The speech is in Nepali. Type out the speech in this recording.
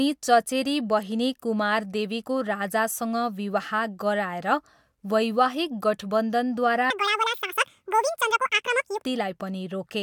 चचेरी बहिनी कुमारदेवीको राजासँग विवाह गराएर वैवाहिक गठबन्धनद्वारा गडावला शासक गोविन्दचन्द्रको आक्रामक युक्तिलाई पनि रोके।